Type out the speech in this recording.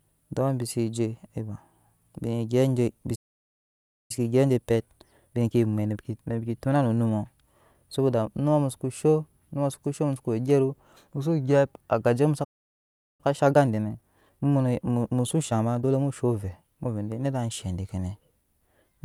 duk awa be seje biseje biseke gyyep je pet beke mwet ne tona no anummo sedat mu soko show anummɔ soku show musuko we okyɛro agajemu saka shan aga dene mukose shan ba mu shop oveɛ vɛɛ nada shee deke nɛɛ